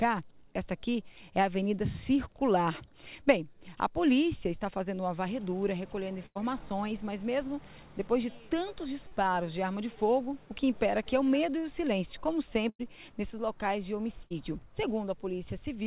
cá, esta aqui é a Avenida Circular. Bem, a polícia está fazendo uma varredura, recolhendo informações, mas mesmo depois de tantos disparos de arma de fogo, o que impera aqui é o medo e o silêncio, como sempre nesses locais de homicídio. Segundo a Polícia Civil,